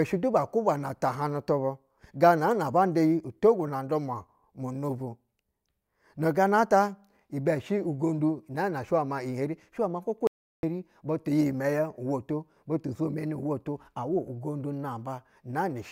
shɛ duba kwuba na tahanu tubu, gana abanda iyi utogu na ndumwa mu nu bu-o. Nu ganata, ibɛ shɛ ugondu unaa na shɛ ma iyi heri, shɛ wɛ ma kwakwa heri butu yɛ iyimɛ n woto, butu swe meni n woto, awo! Ugondu namba anaa na